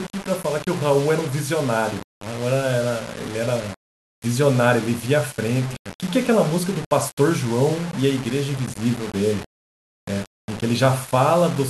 aqui para falar que o Raul era um visionário. O Raul era, era- ele era visionário, ele via a frente, cara. O que que é aquela música do Pastor João e a Igreja Invisível dele? né, em que ele já fala dos-